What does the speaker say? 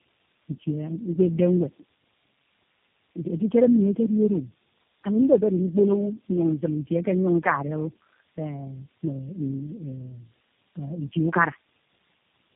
itie nkpepde nwed, ekikere mmi ekesidi oro o, mbebed ndikpon owu nyuñ nsim ite nyuñ nkade e me e m e itie ukara,